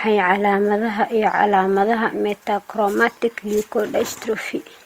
maxay calaamadaha iyo calaamadaha Metachromatic leukodystrophy?